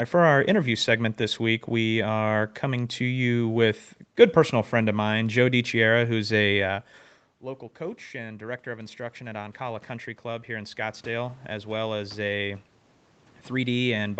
for our interview segment this week, we are coming to you with good personal friend of mine, Joe DiChiera, who's a uh, local coach and director of instruction at Ancala Country Club here in Scottsdale, as well as a 3D and